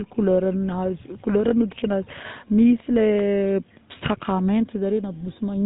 koleranazy koleran-hoditranazy misy le saka mainty ozy zare na bosy